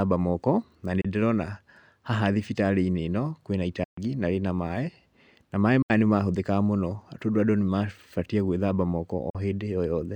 moko na nĩ ndĩrona haha thibitarĩ-inĩ ĩno kwĩna itangi na rĩna maaĩ, na maaĩ maya nĩmahũthĩkaga mũno tondũ andũ nĩmabatiĩ gwĩthaba moko hĩndĩ o yothe,